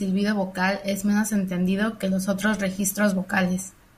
silbido vocal es menos entendido que los otros registros vocales.